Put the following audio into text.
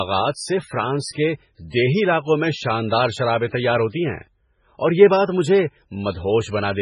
باغات سے فرانس کے دیہی علاقوں میں شاندار شرابیں تیار ہوتی ہیں اور یہ بات مجھے مدہوش بنا